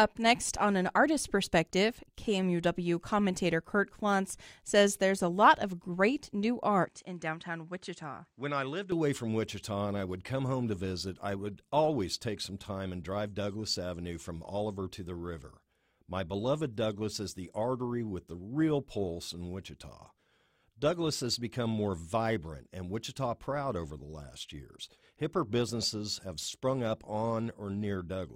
Up next, on an artist perspective, KMUW commentator Kurt Klontz says there's a lot of great new art in downtown Wichita. When I lived away from Wichita and I would come home to visit, I would always take some time and drive Douglas Avenue from Oliver to the river. My beloved Douglas is the artery with the real pulse in Wichita. Douglas has become more vibrant and Wichita proud over the last years. Hipper businesses have sprung up on or near Douglas.